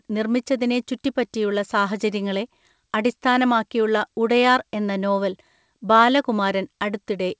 നിർമ്മിച്ചതിനെ ചുറ്റിപ്പറ്റിയുള്ള സാഹചര്യങ്ങളെ അടിസ്ഥാനമാക്കിയുള്ള ഉടയാർ എന്ന നോവൽ ബാലകുമാരൻ അടുത്തിടെ